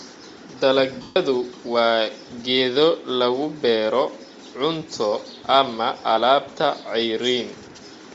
Dalagyadu waa geedo lagu beero cunto ama alaabta ceeriin